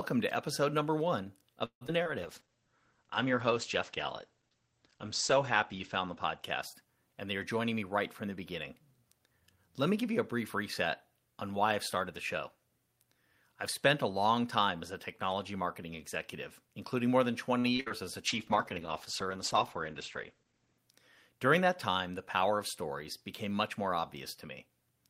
Welcome to episode number one of The Narrative. I'm your host, Jeff Gallant. I'm so happy you found the podcast and that you're joining me right from the beginning. Let me give you a brief reset on why I've started the show. I've spent a long time as a technology marketing executive, including more than 20 years as a chief marketing officer in the software industry. During that time, the power of stories became much more obvious to me.